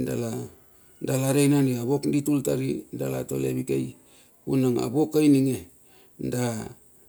dala. dala rei nandi avok di tul tari, dala tole vikei vunang a vok ka ininge, da